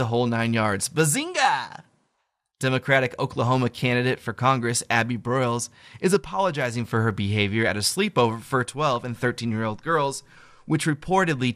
Whole Nine Yards. Bazinga! Democratic Oklahoma candidate for Congress, Abby Broyles, is apologizing for her behavior at a sleepover for 12 and 13 year old girls, which reportedly